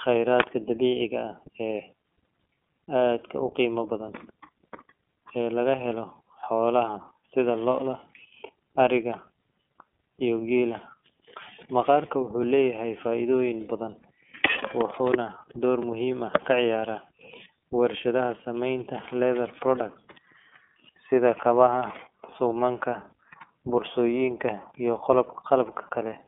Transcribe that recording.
khayraadka dabiiciga ah ee aadka u qiimaha badan ee laga helo xoolaha sida lo’da, ariga, iyo geela. Maqaarku wuxuu leeyahay faa’iidooyin badan, wuxuuna door muhiim ah ka ciyaaraa warshadaha samaynta leather products sida kabaha, suumanka, boorsooyinka, iyo qalabka kale